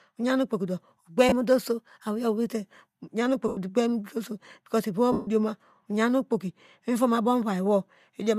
da oso, because ivom wo modioma iwiform abo